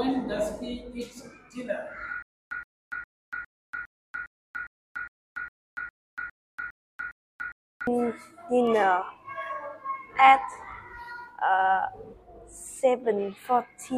When does he eat dinner? din dinner at uh, seven fourteen